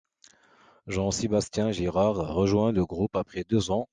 Jean-Sébastien Girard rejoint le groupe après deux ans